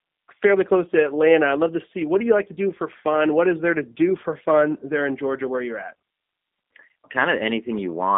fairly close to Atlanta. i love to see what do you like to do for fun? What is there to do for fun there in Georgia where you're at? Kind of anything you want.